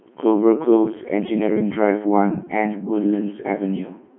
Clover Close Engineering Drive one and Woodlands Avenue